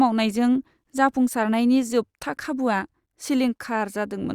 सोमावनायजों जाफुंसारनायनि जोबथा खाबुआ सिलिंखार जादोंमोन।